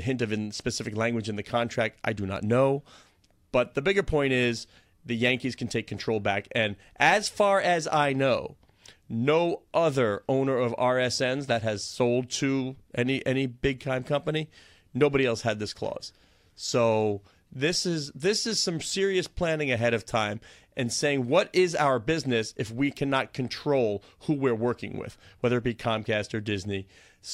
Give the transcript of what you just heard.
hint of in specific language in the contract, I do not know. But the bigger point is the Yankees can take control back. And as far as I know, no other owner of RSNs that has sold to any any big time company, nobody else had this clause. So this is this is some serious planning ahead of time and saying what is our business if we cannot control who we're working with, whether it be Comcast or Disney.